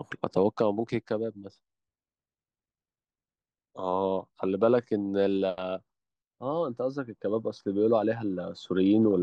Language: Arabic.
برغل أتوقع ممكن الكباب مثلا آه خلي بالك إن ال آه أنت قصدك الكباب أصل بيقولوا عليها السوريين